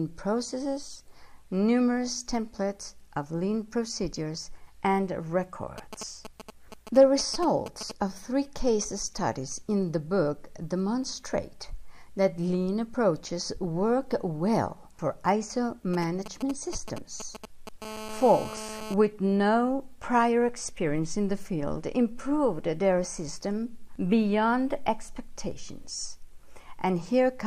processes numerous templates of lean procedures and records. The results of three case studies in the book demonstrate that lean approaches work well for ISO management systems. Folks with no prior experience in the field improved their system beyond expectations. And here